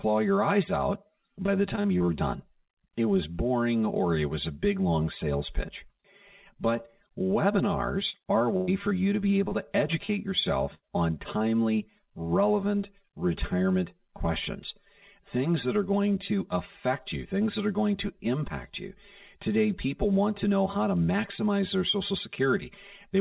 claw your eyes out by the time you were done. It was boring or it was a big long sales pitch. But webinars are a way for you to be able to educate yourself on timely, relevant retirement questions things that are going to affect you, things that are going to impact you. Today, people want to know how to maximize their social security. They